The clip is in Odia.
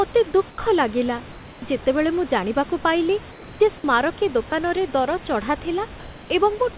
ମୋତେ ଦୁଃଖ ଲାଗିଲା ଯେତେବେଳେ ମୁଁ ଜାଣିବାକୁ ପାଇଲି ଯେ ସ୍ମାରକୀ ଦୋକାନରେ ଦର ଚଢ଼ା ଥିଲା ଏବଂ ମୁଁ